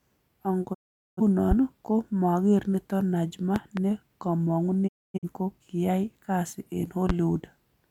Angot kouno ko mager nito Najma ne kamang'unenyi ko kiyai kasi eng Holiwood